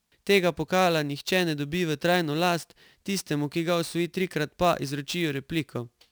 Tega pokala nihče ne dobi v trajno last, tistemu, ki ga osvoji trikrat, pa izročijo repliko.